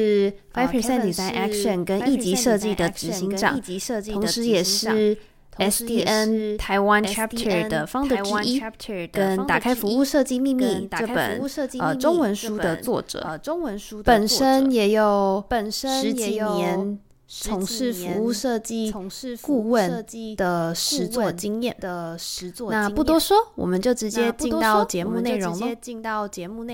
呃，Kevin 是 Five Percent Design Action 跟一级设计的执行长，同时也是 SDN 台湾 Chapter 的 founder 之一，跟《打开服务设计秘密》这本呃中文书的作者。本身也有十几年从事服务设计顾问的实作经验，那不多说，我们就直接进到节目内